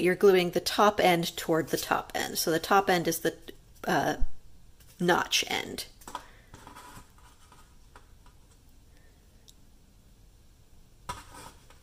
you're gluing the top end toward the top end. So the top end is the uh, notch end.